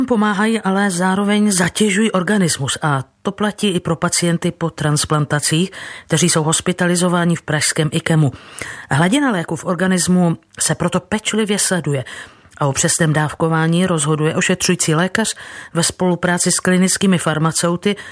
pomáhají, ale zároveň zatěžují organismus a to platí i pro pacienty po transplantacích, kteří jsou hospitalizováni v pražském IKEMu. Hladina léku v organismu se proto pečlivě sleduje a o přesném dávkování rozhoduje ošetřující lékař ve spolupráci s klinickými farmaceuty